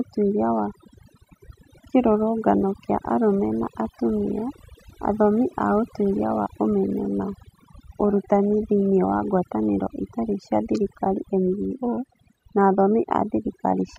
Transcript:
ũtuĩria wa kĩrũrũngano kĩa arũme na atumia, athomi a ũtuĩria wa ũmenyo na ũrutani thĩinĩ wa ngwatanĩro itarĩ cia thirikari (NGO) na athomi a thirikari